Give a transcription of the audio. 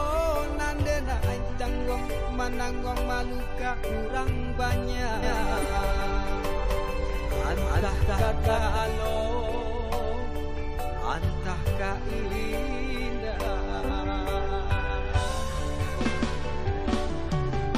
nandena Tanggong mananggong maluka urang banyak Antah kata alo.